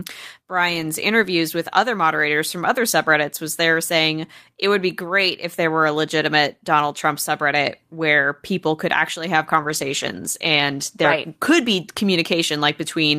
Bryan's interviews with other moderators from other subreddits was they were saying it would be great if there were a legitimate Donald Trump subreddit where people could actually have conversations and there right. could be communication like between